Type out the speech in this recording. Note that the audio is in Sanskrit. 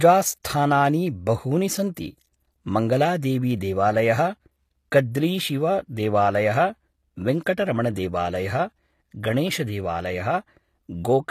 पूजास्थानानि बहूनि सन्ति मङ्गलादेवीदेवालयः कद्रीशिवदेवालयः वेङ्कटरमणदेवालयः गणेशदेवालयः